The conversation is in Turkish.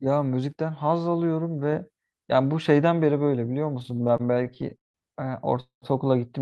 Ya müzikten haz alıyorum ve yani bu şeyden beri böyle biliyor musun? Ben belki e, ortaokula gittiğimde